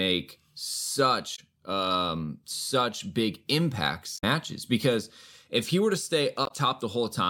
make such um, such big impacts matches. Because if he were to stay up top the whole time,